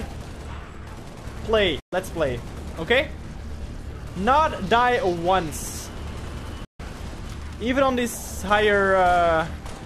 Play. Let's play. Okay? Not die once. Even on this higher uh,